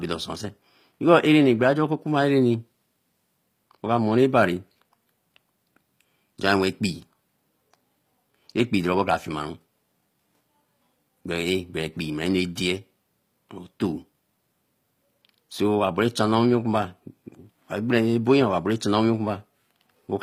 be do oso se ami ko ãreni oba Je okilku ba ereni áo ka moi ekpi, ekpo dorobo kai fimaru davée be ekpi bei ne dãe oton so ka ko we chamcia cod e bari bwiokamba agbere abo nyo bài chũ cũng au